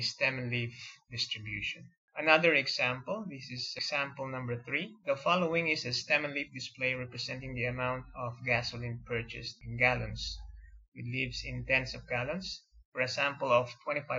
stem leaf distribution. Another example, this is example number 3. The following is a stem and leaf display representing the amount of gasoline purchased in gallons. It leaves in tens of gallons for a sample of 25